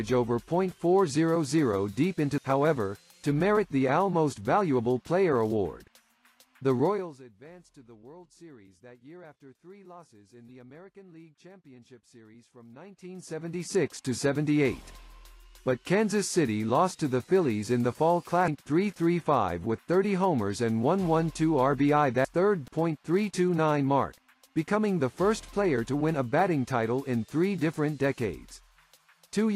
over .400 deep into, however, to merit the AL Most Valuable Player Award. The Royals advanced to the World Series that year after three losses in the American League Championship Series from 1976 to 78 but Kansas City lost to the Phillies in the fall classic 3-3-5 with 30 homers and 112 RBI that third .329 mark, becoming the first player to win a batting title in three different decades. Two